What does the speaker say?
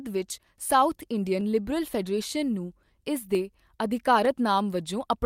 ਵਿੱਚ, South Indian Liberal Federation ਨੂੰ ਇਸ ਦੇ ਅਧਿਕਾਰਤ ਨਾਮ ਵਜੋਂ